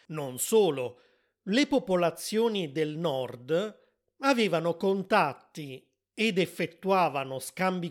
Non solo, le popolazioni del nord avevano contatti ed effettuavano scambi